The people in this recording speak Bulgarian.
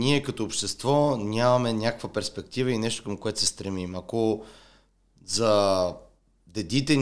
като общество нямаме някаква перспектива и нещо към което се стремим. Ако за дедите